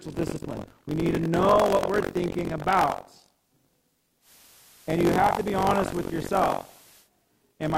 discipline. We need to know what we're thinking about. And you have to be honest with yourself. Am